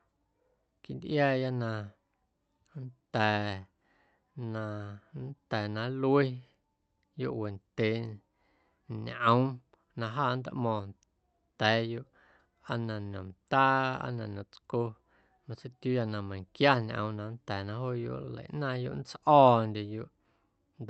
quintꞌiaaya na nnda̱a̱, na nnda̱a̱ na nlue yoꞌ wendyee ñꞌoom na jaa ntꞌmo̱o̱ⁿya nda̱a̱yoꞌ aa na ñomndaa aa na ñomtsco matseitiuuya na meiⁿnquia ñꞌoom na nnda̱a̱ na jooyoꞌ nleiꞌnaaⁿyoꞌ nntsꞌo̱o̱ndyeyoꞌ